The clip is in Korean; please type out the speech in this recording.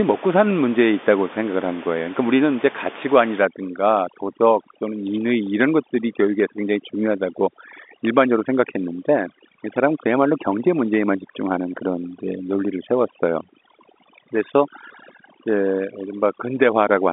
먹고 사는 문제에 있다고 생각을 한 거예요. 그러니까 우리는 이제 가치관이라든가 도덕 또는 인의 이런 것들이 교육에서 굉장히 중요하다고 일반적으로 생각했는데 이 사람은 그야말로 경제 문제에만 집중하는 그런 이제 논리를 세웠어요. 그래서 이제 이른바 근대화라고